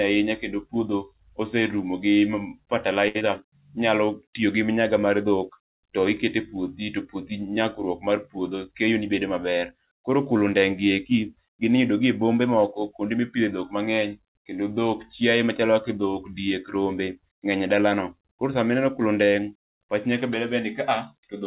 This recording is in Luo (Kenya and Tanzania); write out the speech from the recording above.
ahinya kendo puodho oserumo gi fertilizer, inyalo tiyo gi minyaga mar dhok, to iketo e puothi, to puothi nyakruok mar puodho keyo ni bedo maber. Koro kulundeng' gi eki gin iyudo gi e bombe moko kuonde mipidho e dhok mang'eny kendo dhok chiaye machalo kaka dhok, diek, rombe ng'eny e dala no. Koro sama ineno kulundeng', pachi nyaka bed abeda ni kaa to